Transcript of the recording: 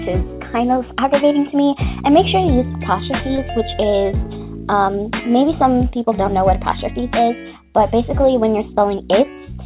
is kind of aggravating to me. And make sure to use apostrophes, which is um, maybe some people don't know what apostrophes is, but basically when you're spelling it,